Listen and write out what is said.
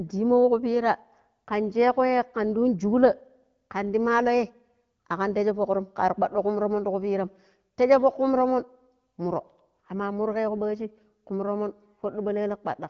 dim wa ku pira kan shee go yey kan di yun jugula kan di malli ye akan teshoo fukrom kar kwaɗo kum tomon ti kupira teshee fuk kum tomon muro.kama murgego ɓaji kum tomon fuɗo ɓalala ƙwaɗigero